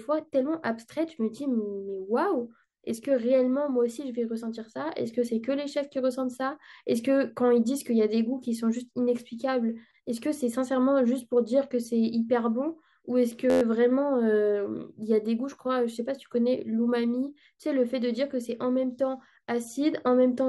fois, tellement abstraites, je me dis, mais waouh, est-ce que réellement, moi aussi, je vais ressentir ça? Est-ce que c'est que les chefs qui ressentent ça? Est-ce que quand ils disent qu'il y a des goûts qui sont juste inexplicables, est-ce que c'est sincèrement juste pour dire que c'est hyper bon? Ou est-ce que vraiment, euh, il y a des goûts, je crois, je sais pas si tu connais l'umami, tu sais, le fait de dire que c'est en même temps acide, en même temps